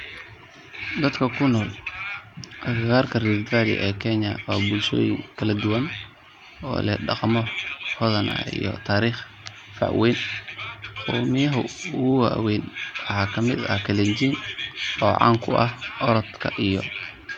Dadka ku nool agagaarka Rift Valley ee Kenya waa bulshooyin kala duwan oo leh dhaqamo hodan ah iyo taariikh fac weyn. Qoomiyadaha ugu waaweyn waxaa ka mid ah Kalenjin oo caan ku ah orodka iyo